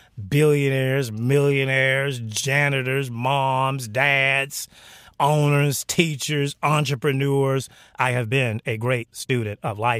billionaires, millionaires, janitors, moms, dads, owners, teachers, entrepreneurs. I have been a great student of life.